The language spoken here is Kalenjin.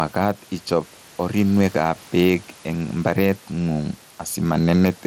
Makaat ichob orrinwekab beek eng imbaretng'ung asimanenet